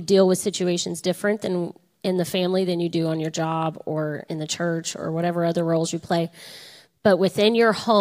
deal with situations different than in the family than you do on your job or in the church or whatever other roles you play. But within your